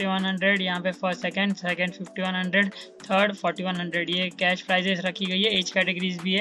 one hundred यहाँ पे first second second fifty one hundred third forty one hundred ये cash prizes रखी गई है एज कैटेगरीज भी है